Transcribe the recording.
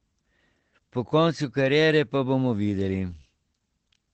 Po koncu kariere pa bomo videli.